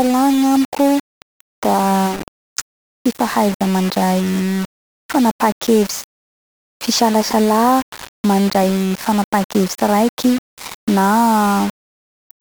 agnamiko da tsy fahaiza mandray fanapakevitsy fisalasala mandray fanapakevitsy raiky na